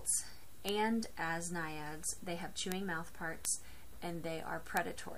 and as naiads, they have chewing mouth parts and they are predatory.